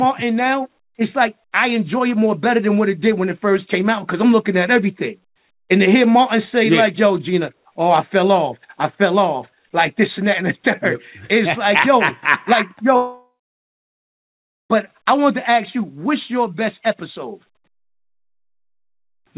Martin now, it's like I enjoy it more better than what it did when it first came out because I'm looking at everything. And to hear Martin say, yeah. like, yo, Gina, oh, I fell off. I fell off. Like this and that and the third. It's like, yo, like, yo, but I want to ask you, what's your best episode?